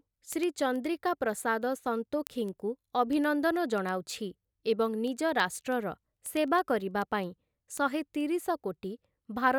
ଶ୍ରୀ ଚନ୍ଦ୍ରିକା ପ୍ରସାଦ ସନ୍ତୋଖିଙ୍କୁ ଅଭିନନ୍ଦନ ଜଣାଉଛି ଏବଂ ନିଜ ରାଷ୍ଟ୍ରର ସେବା କରିବା ପାଇଁ ଶହେତିରିଶ କୋଟି